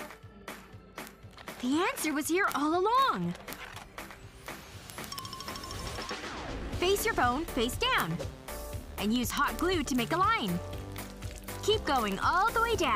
The answer was here all along. Face your phone face down. And use hot glue to make a line. Keep going all the way